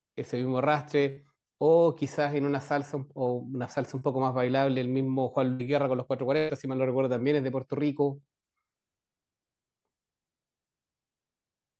ese mismo rastre, o quizás en una salsa un- o una salsa un poco más bailable, el mismo Juan Luis Guerra con los cuatro cuarenta si mal no recuerdo también, es de Puerto Rico.